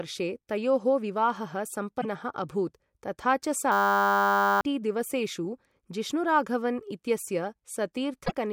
वर्षे तयोः विवाहः सम्पन्नः अभूत् तथा च सा एन्.ऐ.टी.दिवसेषु जिष्णुराघवन् इत्यस्य सतीर्थकनिष्ठा